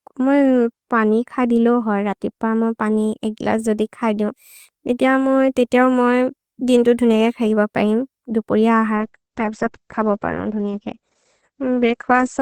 पनि खदि लो हो, रति प मोइ पनि एक् ग्लस् जोदि खदियो। तेते मोइ दिन् तु धुनेके खगि ब पयिम्, दुपोरि आहर् पेअब् सथ् खब परम् धुनेके। भ्रेअक्फस्तोद्